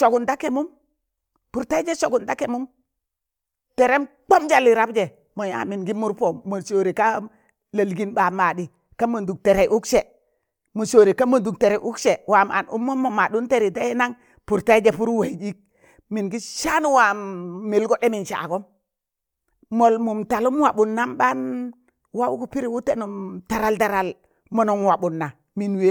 sọgụr da ke mụm pụr teịze sọgụm ta kemụm terem kwọm salị rap ze mọ ya mịngị mụr pọmụ mọ sọọre kaa lalịịn ɓa maadị ka mọndụk ter ụkse mọ sọọre ka mọndụk tere ụkse, wam an ụkmọm mọ maadụn terị teyi nan? pụrụ teịze pụrụ waịze ịk mịn gan saan wam mịlgọ ɗịmịn saagam, mọlmụn talụm wabụdnam ɓaan waụgụ pịdị wụtenụn tadal tadal mọnọn wapụdna mịn ween